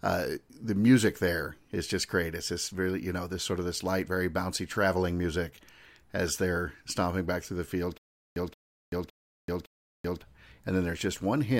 Uh, the music there is just great. It's this really, you know, this sort of this light, very bouncy traveling music as they're stomping back through the field and then there's just one